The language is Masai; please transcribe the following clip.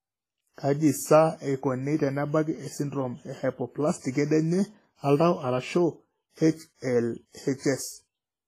Kaji sa eikoni tenebaki esindirom ehypoplastic kedienye oltau (HLHS)?